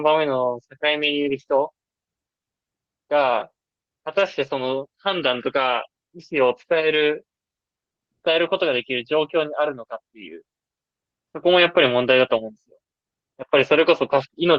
番目の境目にいる人が、果たしてその判断とか意思を伝える、伝えることができる状況にあるのかっていう、そこもやっぱり問題だと思うんですよ。やっぱりそれこそか